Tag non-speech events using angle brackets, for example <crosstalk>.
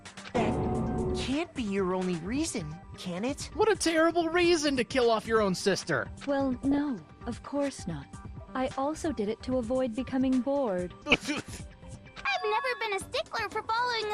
That can't be your only reason can it? What a terrible reason to kill off your own sister! Well, no, of course not. I also did it to avoid becoming bored. <laughs> I've never been a stickler for following